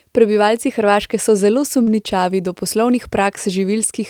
Prebivalci Hrvaške so zelo sumničavi do poslovnih praks živilskih